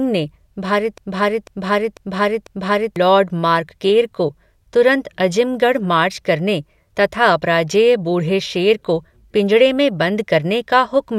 ने, भारतीय Lord Mark Kerr को, तुरन्त अजिमगढ़ मार्च करने, तथा अपराजेय बूढ़े शेर को पिंजड़े में बन्द करने का हुक्म